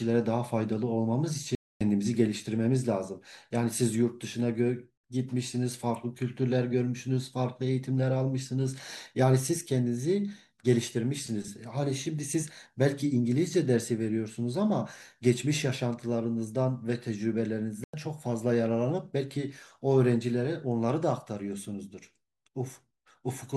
kişilere daha faydalı olmamız için kendimizi geliştirmemiz lazım. Yani siz yurt dışına gö- gitmişsiniz, farklı kültürler görmüşsünüz, farklı eğitimler almışsınız. Yani siz kendinizi geliştirmişsiniz. Hani şimdi siz belki İngilizce dersi veriyorsunuz ama geçmiş yaşantılarınızdan ve tecrübelerinizden çok fazla yararlanıp belki o öğrencilere onları da aktarıyorsunuzdur. Uf,